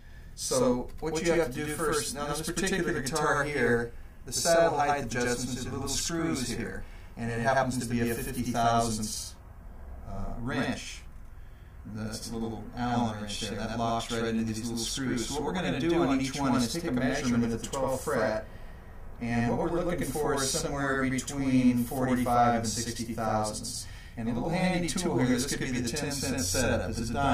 So what you have to do first, now this particular guitar here, the saddle height adjustments are little screws here. And it happens to be a 50 thousandths uh, wrench that's a little Allen wrench there, and that locks right into these little screws. So what we're going to do on each one is take a measurement at the 12th fret, and what we're looking for is somewhere between 45 and 60 thousandths. And a little handy tool here, this could be the 10 cent setup, is a dime.